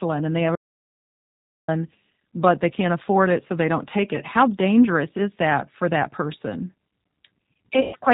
and they have a insulin, but they can't afford it, so they don't take it? How dangerous is that for that person? It's quite